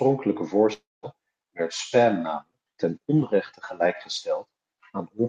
oorspronkelijke voorstel werd spam namelijk ten onrechte gelijkgesteld aan